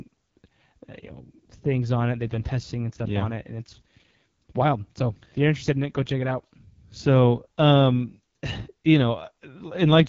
uh, you know things on it. They've done testing and stuff yeah. on it, and it's wild. So if you're interested in it, go check it out. So, um, you know, and like